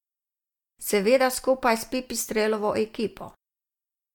Seveda skupaj s Pipistrelovo ekipo.